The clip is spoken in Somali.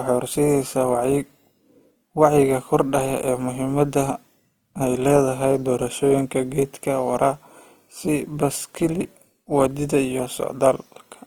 waxay horseedaysaa wacyiga kordhay ee muhiimadda ay leedahay doorashooyinka gaadiidka waara, sida baaskiil wadida iyo socodka.